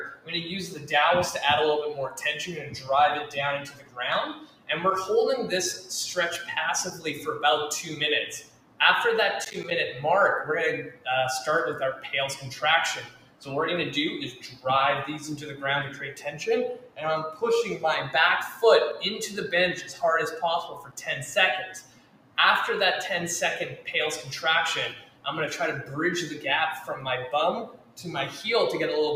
we're gonna use the dowels to add a little bit more tension. and drive it down into the ground. And we're holding this stretch passively for about two minutes. After that two minute mark, we're gonna uh, start with our PAILs contraction. So what we're gonna do is drive these into the ground to create tension, and I'm pushing my back foot into the bench as hard as possible for 10 seconds. After that 10 second PAILs contraction, I'm gonna try to bridge the gap from my bum to my heel to get a little